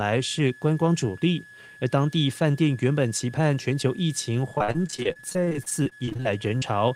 来是观光主力，而当地饭店原本期盼全球疫情缓解，再次迎来人潮，